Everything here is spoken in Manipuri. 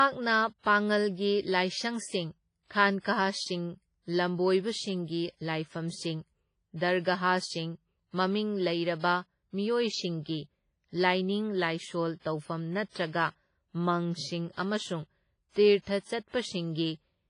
ꯃꯍꯥꯛꯅ ꯄꯥꯡꯉꯜꯒꯤ ꯂꯥꯏꯁꯪꯁꯤꯡ, ꯈꯥꯟꯀꯥꯍꯁꯤꯡ ꯂꯝꯕꯣꯏꯕꯁꯤꯡꯒꯤ ꯂꯥꯏꯐꯝꯁꯤꯡ, ꯗꯔꯒꯥꯍꯁꯤꯡ ꯃꯃꯤꯡ ꯂꯩꯔꯕ ꯃꯤꯑꯣꯏꯁꯤꯡꯒꯤ ꯂꯥꯏꯅꯤꯡ ꯂꯥꯏꯁꯣꯜ ꯇꯧꯐꯝ ꯅꯠꯇ꯭ꯔꯒ ꯃꯪꯁꯤꯡ ꯑꯃꯁꯨꯡ ꯇꯤꯔꯊ ꯆꯠꯄꯁꯤꯡꯒꯤ